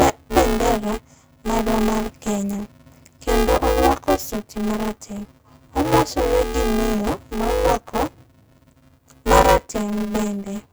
bendera marwa mar kenya kendo orwako suti marateng',omosore gi miyo morwako marateng' bende,